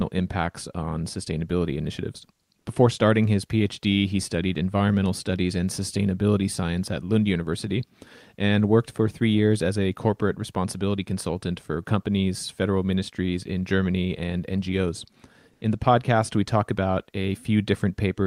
impacts on sustainability initiatives. Before starting his PhD, he studied environmental studies and sustainability science at Lund University and worked for three years as a corporate responsibility consultant for companies, federal ministries in Germany, and NGOs. In the podcast, we talk about a few different papers